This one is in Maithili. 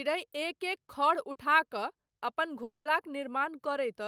चिड़ै एक एक खढ़ उठा कऽ अपन घोसलाक निर्माण करैत